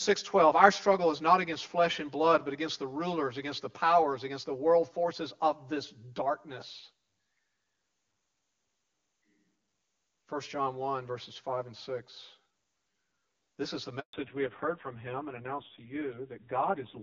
6:12 Our struggle is not against flesh and blood but against the rulers against the powers against the world forces of this darkness 1 John 1 verses 5 and 6 This is the message we have heard from him and announced to you that God is